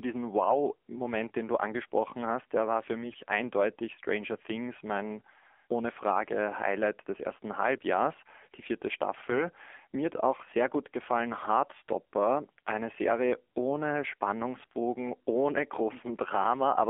diesen Wow-Moment, den du angesprochen hast, der war für mich eindeutig Stranger Things, mein ohne Frage Highlight des ersten Halbjahrs, die vierte Staffel. Mir hat auch sehr gut gefallen Hardstopper, eine Serie ohne Spannungsbogen, ohne großen Drama, aber